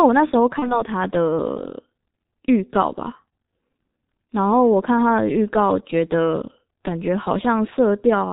为我那时候看他的预告吧，然后我看他的预告，觉得感觉好像色调